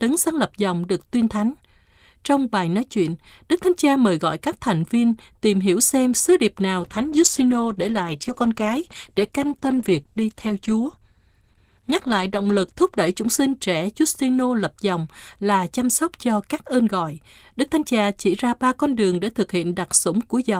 đấng sáng lập dòng được tuyên thánh. Trong bài nói chuyện, Đức Thánh Cha mời gọi các thành viên tìm hiểu xem sứ điệp nào Thánh Justino để lại cho con cái để canh tân việc đi theo Chúa – nhắc lại động lực thúc đẩy chúng sinh trẻ Justino lập dòng là chăm sóc cho các ơn gọi. Đức Thánh Cha chỉ ra ba con đường để thực hiện đặc sủng của dòng,